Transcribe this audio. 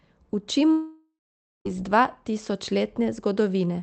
Učimo iz dvatisočletne zgodovine.